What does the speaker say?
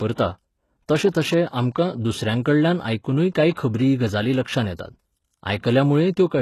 वापरता, तशें तशें आमकां दुसऱ्यांकडल्यान आयकूनय काय खबरी गजाली लक्षांत येतात. आयकल्यामुळेंय त्यो कळटात.